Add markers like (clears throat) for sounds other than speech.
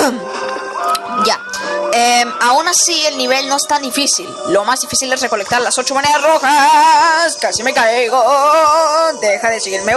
(clears throat) ya. Em, aún así, el nivel no es tan difícil. Lo más difícil es recolectar las ocho monedas rojas. Casi me caigo. Deja de seguirme,